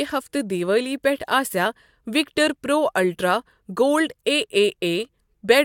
ہفتہٕ دِوالی پٮ۪ٹھ آسیاہ Victor pro ultra gold A A A